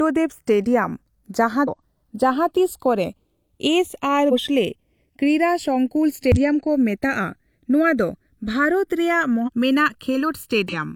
Stadium, ᱡᱟᱦᱟᱸ ᱫᱚ ᱡᱟᱦᱟᱸᱛᱤᱥ ᱠᱚᱨᱮ ᱮᱥ ᱟᱨ ᱵᱷᱳᱥᱞᱮ ᱠᱨᱤᱲᱟ ᱥᱚᱝᱠᱩᱞ ᱥᱴᱮᱰᱤᱭᱟᱢ ᱠᱚ ᱢᱮᱛᱟᱜᱼᱟ, ᱱᱚᱣᱟ ᱫᱚ ᱵᱷᱟᱨᱚᱛ ᱨᱮᱭᱟᱜ ᱢᱮᱱᱟᱜ ᱠᱷᱮᱞᱳᱰ ᱥᱴᱮᱰᱤᱭᱟᱢ ᱾